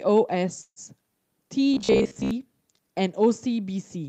O S T J C and O C B C